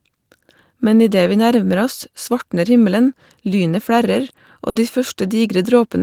Men idet vi nærmer oss, svartner himmelen, lynet flerrer, og de første digre dråpene